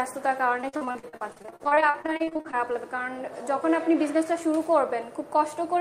ব্যস্ততার কারণে সময় দিতে পারছি না পরে আপনারই খুব খারাপ লাগবে কারণ যখন আপনি বিজনেসটা শুরু করবেন খুব কষ্ট করে